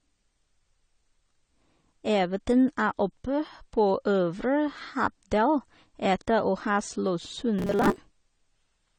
Everton er oppe på øvre halvdel, etter å ha slått Sunderland.